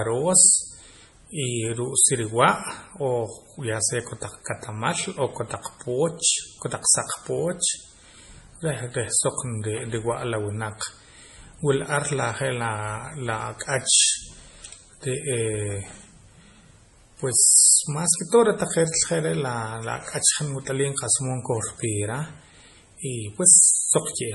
aroos y ruu' siriwa' o ya sea kotaq katamal o kotaq pooch kotaq saq pooch reh reh suq nriwa'a la winaq wula ar je' laa la ak'ach re'ee pues mas ke todo re' taqee' je're' la ak'ach han wat'aliim kiwach qa'sa mood nkikorpii ra y pues suq